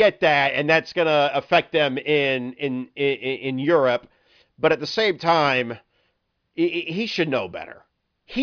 get that, and that's going to affect them in, in in in Europe. But at the same time, he should know better. He